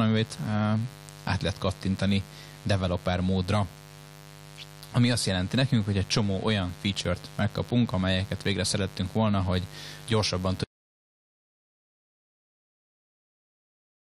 amit át lehet kattintani developer módra ami azt jelenti nekünk, hogy egy csomó olyan feature-t megkapunk, amelyeket végre szerettünk volna, hogy gyorsabban tudjuk alapján.